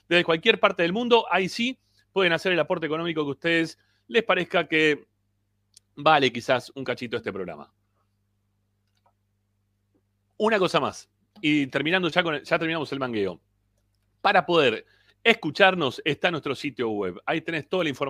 desde cualquier parte del mundo. Ahí sí pueden hacer el aporte económico que ustedes les parezca que vale quizás un cachito este programa. Una cosa más. Y terminando ya con, ya terminamos el mangueo. Para poder escucharnos, está en nuestro sitio web. Ahí tenés toda la información